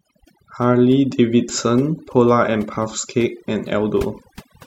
Harley Davidson Polar and Puffs Cakes and Aldo